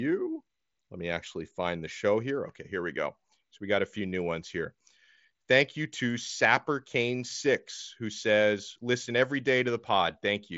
review. Let me actually find the show here. Okay, here we go. So we got a few new ones here. Thank you to Sapper Kane Six, who says, "Listen every day to the pod. Thank